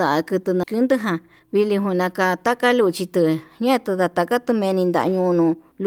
kutu nani chikun nduján vili kundaján ndataka luchi kuu ñetuu ndatakatu meni ndañunu